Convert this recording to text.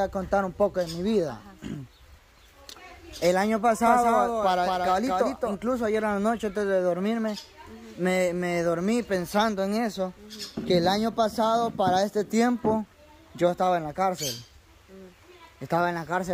a contar un poco de mi vida. El año pasado, para cabalito, incluso ayer en la noche antes de dormirme, me, dormí pensando en eso, que el año pasado para este tiempo yo estaba en la cárcel. Estaba en la cárcel